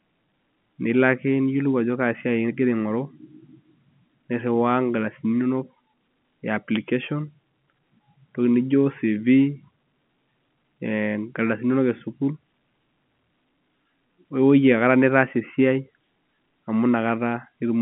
nilo ake niyiolou ajo kaa siai ingira aing'oru nirriwaa inkardasini e application entoki nijio cv eh inkardasini inonok esukul wewoji akata nitaasa esia amu inakata